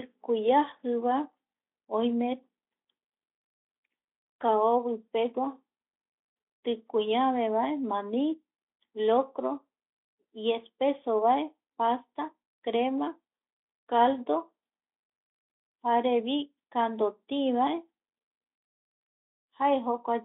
tikuiajiva, oime (pausa) kaovipegua, tikui avevae, mani locro, i espesova pasta crema, caldo, jarevi kando tï vae jae jokuae